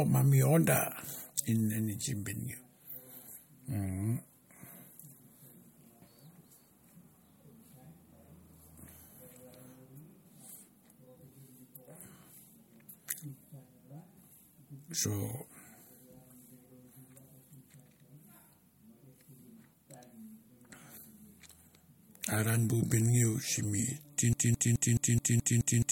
ma mi oda inen nen simi benngeu umm so are an bu benengeu simi tino